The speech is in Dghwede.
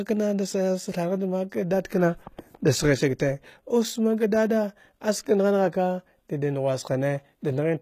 know da mak dad kna da sghisate osma ga dada aska ngha-ghhaka dida nghwa shane da nghinta